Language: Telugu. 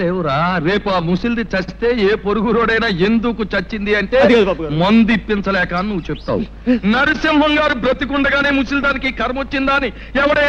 పెడతాను రేపు ఆ ముసిల్ది చస్తే ఏ పొరుగు రోడైనా ఎందుకు చచ్చింది అంటే మందిప్పించలేక ఇప్పించలేక అని నువ్వు చెప్తావు నరసింహం గారు బ్రతికుండగానే ముసిల్దానికి కర్మ వచ్చిందా అని ఎవడైనా